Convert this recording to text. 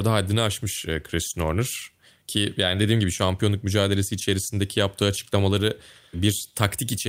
haddini aşmış e, Chris Horner. Ki yani dediğim gibi şampiyonluk mücadelesi içerisindeki yaptığı açıklamaları bir taktik